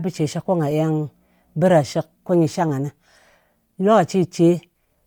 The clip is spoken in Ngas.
bɨ ce shɨk, ko nga eng nyɨ ɓɨ ɗa shɨk ko nyɨ shang ngan nɨ. Lokaci ce,